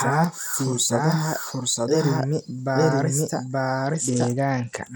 Waxaad siisaa fursadaha cilmi-baarista deegaanka.